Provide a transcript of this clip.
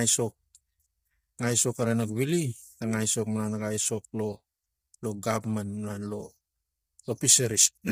aisok aisok gara nak vili tang aisok malan naga aisok lo- lo gapman lo- lo pisaris